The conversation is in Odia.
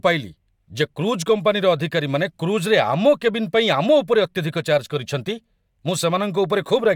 ପାଇଲି ଯେ କ୍ରୁଜ୍ କମ୍ପାନୀର ଅଧିକାରୀମାନେ କ୍ରୁଜ୍‌ରେ ଆମ କେବିନ୍ ପାଇଁ ଆମ ଉପରେ ଅତ୍ୟଧିକ ଚାର୍ଜ କରିଛନ୍ତି, ମୁଁ ସେମାନଙ୍କ ଉପରେ ଖୁବ୍